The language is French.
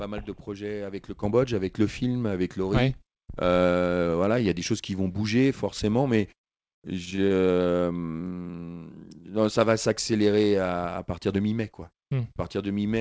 pas mal de projets avec le Cambodge, avec le film, avec Laurie. Euh, voilà, il y a des choses qui vont bouger forcément, mais je hum, non, ça va s'accélérer à, partir de mi-mai, quoi. Mmh. À partir de mi-mai, mais avant j'essaye